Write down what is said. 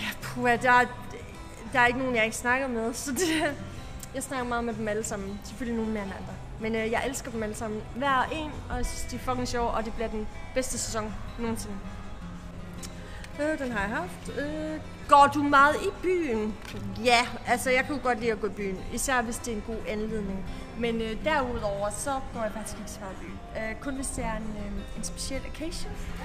Ja, puha, der, er, der er ikke nogen, jeg ikke snakker med, så det, jeg snakker meget med dem alle sammen. Selvfølgelig nogen mere end andre. Men øh, jeg elsker dem alle sammen. Hver en, og jeg synes, de er fucking sjove, og det bliver den bedste sæson nogensinde. Øh, den har jeg haft. Øh, går du meget i byen? Ja, altså jeg kunne godt lide at gå i byen, især hvis det er en god anledning. Men øh, derudover, så går jeg faktisk ikke så meget i byen. Øh, kun hvis det er en, øh, en speciel occasion,